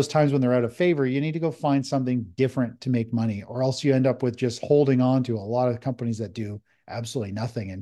times when they're out of favor, you need to go find something different to make money, or else you end up with just holding on to a lot of companies that do absolutely nothing and